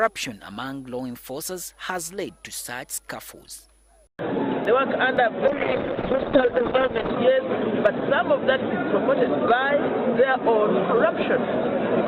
corruption among law enforcers has led to such scuffles. They work under very hostile environment, yes, but some of that is promoted by their own corruption.